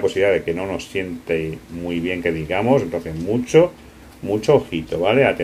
posibilidad de que no nos siente muy bien que digamos, entonces mucho, mucho ojito, ¿vale?